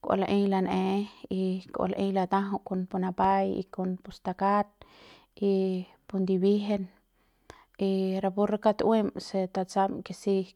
kua laei lan'e y kua lei latajau kon pu tapai kon pu stakat y ndibiejen y rapu re kaung tu'ueiñ se tatsam ke si